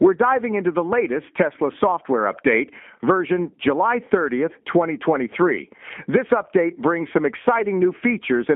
we're diving into the latest Tesla software update, version July 30th, 2023. This update brings some exciting new features and